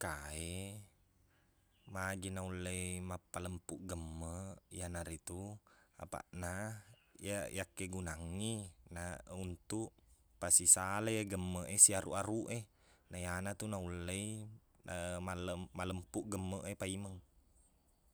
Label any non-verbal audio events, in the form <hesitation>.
e magi naulle mappalempuq gemmeq iyana ritu apaqna iya yakkegunangngi na untuk pasisalai gemmeq e siaruq-aruq e naiyana tu naulle i <hesitation> mallem- mallempuq gemmeq e paimeng